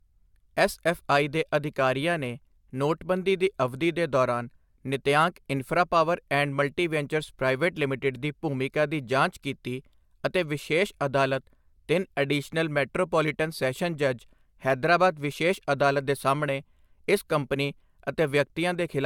SFI ਦੇ ਅਧਿਕਾਰੀਆਂ ਨੇ ਨੋਟਬੰਦੀ ਦੀ ਅਵਧੀ ਦੇ ਦੌਰਾਨ Nityank Infrapower and Multiventures private limited ਦੀ ਭੂਮਿਕਾ ਦੀ ਜਾਂਚ ਕੀਤੀ ਅਤੇ ਵਿਸ਼ੇਸ਼ ਅਦਾਲਤ ਤਿੰਨ ਐਡੀਸ਼ਨਲ ਮੈਟ੍ਰੋਪੋਲੀਟਨ ਸੈਸ਼ਨ ਜੱਜ, ਹੈਦਰਾਬਾਦ ਵਿਸ਼ੇਸ਼ ਅਦਾਲਤ ਦੇ ਸਾਹਮਣੇ ਇਸ ਕੰਪਨੀ ਅਤੇ ਵਿਅਕਤੀਆਂ ਦੇ ਖਿਲਾਫ਼